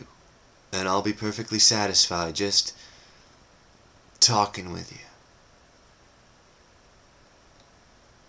And I'll be perfectly satisfied just talking with you.